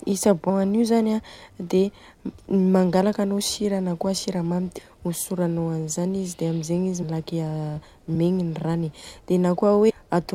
hitsabôanô anio zany an dia mangalaka anô sira na kôa siramamy hosorana an'izany izy dia amzegny izy malaky megnina i rany. Dia na kôa hoe atônô